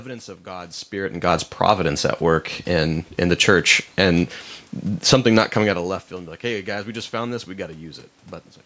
evidence of God's spirit and God's providence at work in in the church and something not coming out of left field and be like, "Hey guys, we just found this. We got to use it." But like,